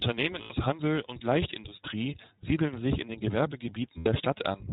Unternehmen aus Handel und Leichtindustrie siedeln sich in den Gewerbegebieten der Stadt